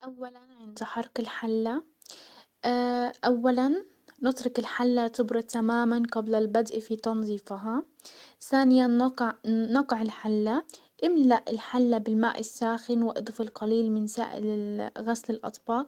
اولا عند حرق الحلة، اولا نترك الحلة تبرد تماما قبل البدء في تنظيفها. سانيا نقع الحلة، املأ الحلة بالماء الساخن واضف القليل من سائل غسل الاطباق